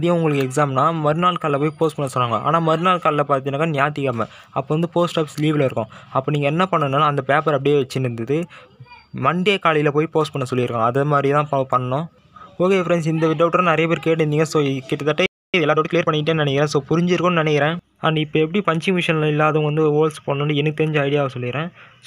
மதியம் உங்களுக்கு எக்ஸாம்னா மறுநாள் காலைல போய் போஸ்ட் பண்ண சொன்னாங்க ஆனால் மறுநாள் காலைல பார்த்தீங்கன்னா ஞாயிற்றுக்கிழமை அப்போ வந்து போஸ்ட் ஆஃபீஸ் லீவில் இருக்கும் அப்போ நீங்கள் என்ன பண்ணணும்னா அந்த பேப்பர் அப்படியே வச்சுருந்தது மண்டே காலையில் போய் போஸ்ட் பண்ண சொல்லியிருக்காங்க அதே மாதிரி தான் பண்ணோம் ஓகே ஃப்ரெண்ட்ஸ் இந்த டவுட்டாக நிறைய பேர் கேட்டிருந்தீங்க ஸோ கிட்டத்தட்ட எல்லா டவுட்டும் கிளியர் பண்ணிக்கிட்டேன்னு நினைக்கிறேன் ஸோ புரிஞ்சிருக்கும்னு நினைக்கிறேன் அண்ட் இப்போ எப்படி பஞ்சிங் மிஷினில் இல்லாதவங்க வந்து ஹோல்ஸ் போடணும்னு எனக்கு தெரிஞ்ச ஐடியாவை சொல்லிடுறேன் ஸோ